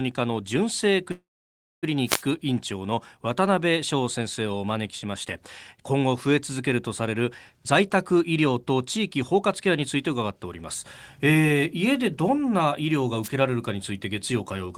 児科の純正クリニック院長の渡辺翔先生をお招きしまして今後増え続けるとされる在宅医療と地域包括ケアについて伺っております、えー、家でどんな医療が受けられるかについて月曜会を